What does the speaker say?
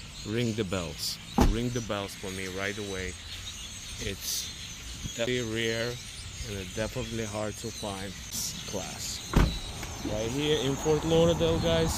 ring the bells ring the bells for me right away it's definitely rare and definitely hard to find S-Class right here in Fort Lauderdale guys